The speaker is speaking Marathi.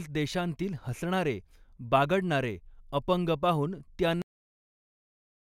देशांतील हसणारे, बागडणारे अपंग पाहून त्यांना